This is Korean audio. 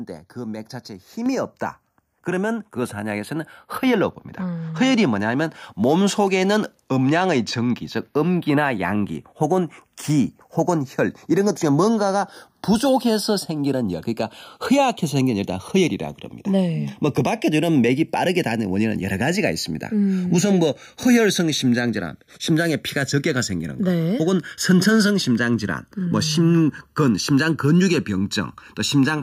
한데 그 맥 자체에 힘이 없다. 그러면 그것을 한약에서는 허열로 봅니다. 음. 허열이 뭐냐면 몸 속에 있는 음양의 전기, 즉 음기나 양기, 혹은 기, 혹은 혈 이런 것 중에 뭔가가 부족해서 생기는 열, 그러니까 허약해서 생기는 열다 허열이라 그럽니다. 네. 뭐그 밖에도 이런 맥이 빠르게 닿는 원인은 여러 가지가 있습니다. 음. 우선 뭐 허혈성 심장 질환, 심장에 피가 적게 가 생기는 거, 네. 혹은 선천성 심장 질환, 뭐 음. 뭐 심근, 심장 근육의 병증, 또 심장